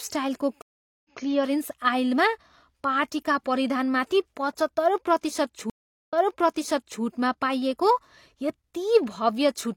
लाइफस्टाइलको clearance आइलमा पार्टीका परिधानमाथि पचहत्तर प्रतिशत छुटमा पाइएको यति भव्य